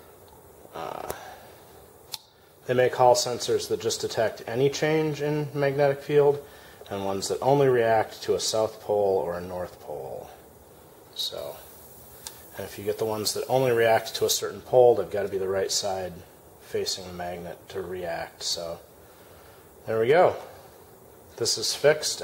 Uh, they make Hall sensors that just detect any change in magnetic field and ones that only react to a south pole or a north pole. So, and if you get the ones that only react to a certain pole, they've got to be the right side facing the magnet to react. So, there we go this is fixed